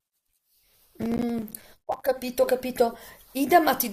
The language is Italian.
mm, ho capito, ho capito. Ida, ma ti